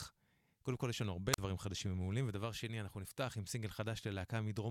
קודם כל יש לנו הרבה דברים חדשים ומעולים, ודבר שני, אנחנו נפתח עם סינגל חדש ללהקה מדרום